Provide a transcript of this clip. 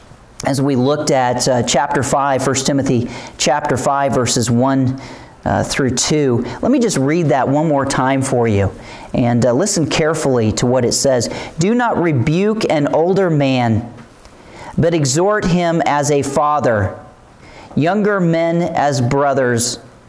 as we looked at uh, chapter 5, 1 Timothy chapter 5, verses 1 uh, through 2. Let me just read that one more time for you and uh, listen carefully to what it says. Do not rebuke an older man, but exhort him as a father, younger men as brothers,